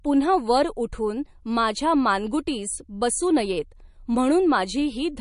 पुन्हा वर उठून माझ्या मानगुटीस बसू नयेत, म्हणून माझी ही